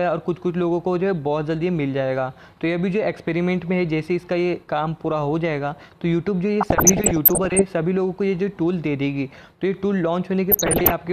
गया और कुछ कुछ लोगों को जो है बहुत जल्दी मिल जाएगा तो ये भी जो एक्सपेरिमेंट में है जैसे इसका ये काम पूरा हो जाएगा तो यूट्यूब जो ये सभी जो यूट्यूबर है सभी लोगों को ये जो टूल दे देगी तो ये टूल लॉन्च होने के पहले ही आपके